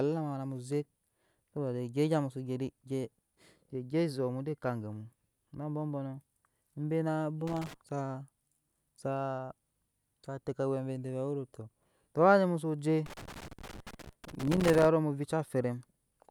lala namu zek avɛɛ jegyep egyamuse ji gye̱p ozaɔp mu ede ekaa gemu ama abowbownɔ na bwama saa saa ateke awɛ be vɛɛ to duk awa mu soo je nyide vɛɛ mu vica ferem mu